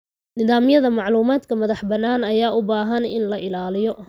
Nidaamyada macluumaadka madax-bannaan ayaa u baahan in la ilaaliyo.